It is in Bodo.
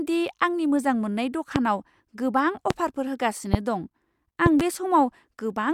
आंनि मोजां मोन्नाय दखानाव गोबां अफारफोर होगासिनो दं। आं बे समाव गोबां